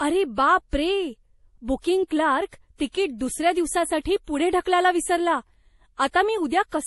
अरे बाप रे! बुकींग क्लार्क तिकीट दुसऱ्या दिवसासाठी पुढे ढकलायला विसरला. आता मी उद्या कसा